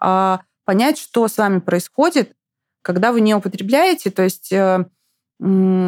а понять, что с вами происходит, когда вы не употребляете, то есть э, э,